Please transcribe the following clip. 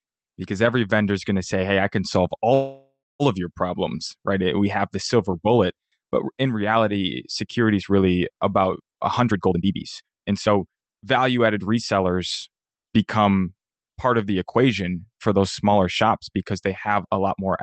Because every vendor is going to say, hey, I can solve all of your problems, right? Eh, we have the silver bullet. But in reality, security is really about 100 golden BBs. And so value added resellers become part of the equation for those smaller shops because they have a lot more